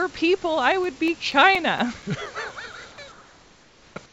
people, I would be China.